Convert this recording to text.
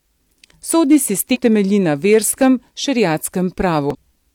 Sodni sistem temelji na verskem, šeriatskem pravu.